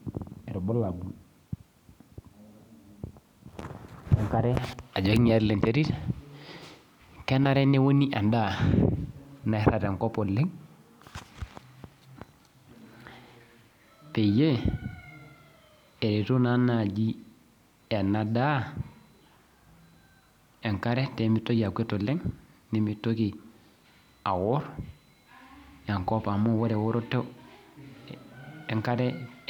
ilbulabul lenkare ajo kinyalita enterit, kenare neuni endaa nairrag tenkop oleng, peyie, eretu naa naji enadaa enkare pemitoki akuet oleng, nimitoki aor enkop amu ore eoroto enkare